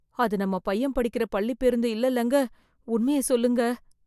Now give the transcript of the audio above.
அது நம்ம பையன் படிக்கிற பள்ளிப்பேருந்து இல்லைலங்க? உண்மைய சொல்லுங்க.